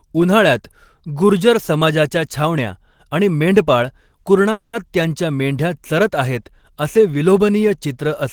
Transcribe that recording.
उन्हाळ्यात, गुर्जर समाजाच्या छावण्या आणि मेंढपाळ कुरणात त्यांच्या मेंढ्या चरत आहेत असे विलोभनीय चित्र